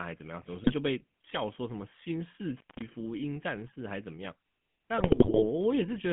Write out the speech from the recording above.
还怎么样？总是就被笑说什么“新世福音战士”还怎么样？但我我也是觉得